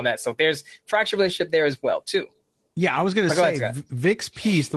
that. So there's fracture relationship there as well too. Yeah, I was going to say ahead, Vic's piece, the